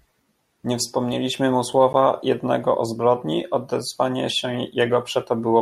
"Nie wspomnieliśmy mu słowa jednego o zbrodni, odezwanie się jego przeto było